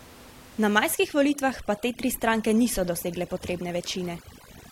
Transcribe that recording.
Na majskih volitvah pa te tri stranke niso dosegle potrebne večine.